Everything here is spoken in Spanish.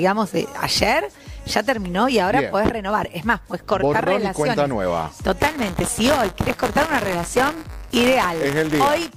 digamos, de ayer, ya terminó y ahora puedes renovar. Es más, puedes cortar relación cuenta nueva. Totalmente, si hoy querés cortar una relación, Ideal. Es Hoy